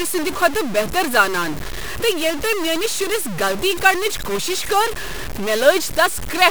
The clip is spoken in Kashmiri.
سٕند کھۄتہٕ بہتر زانان تہٕ ییٚلہ تٔمۍ میٲنس شُرس غلطی کڈنٕچ کوشش کٔر مےٚ لٲج تس کرٛیکھ۔